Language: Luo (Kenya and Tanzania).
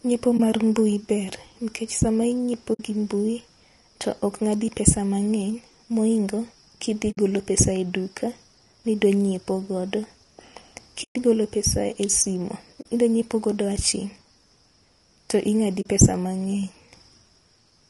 Ngiepo mag mbui ber, nikech seche ma ingiepo e mbui to ok ng'adi pesa mang'eny mo oingo ki idhi golo pesa e duka ni idwa ngiepo godo. Ki idhi golo pesa e simo idwa ngiepo godo aching'to ing'adi pesa mangeny